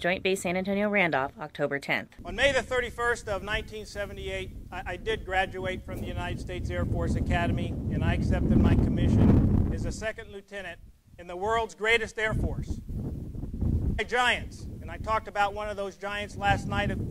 Joint Base San Antonio Randolph, October 10th. On May the 31st of 1978, I, I did graduate from the United States Air Force Academy, and I accepted my commission as a second lieutenant in the world's greatest Air Force. giants and I talked about one of those giants last night